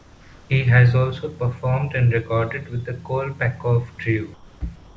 He has also performed and recorded with the Kolpakov Trio.